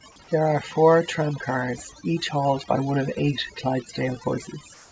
There are four tramcars, each hauled by one of eight Clydesdale horses.